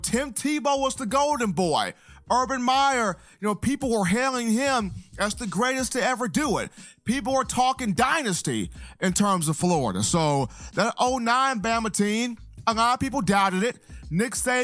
Tim Tebow was the golden boy. Urban Meyer, you know, people were hailing him as the greatest to ever do it. People were talking dynasty in terms of Florida. So that 09 Bama team, a lot of people doubted it. Nick Saban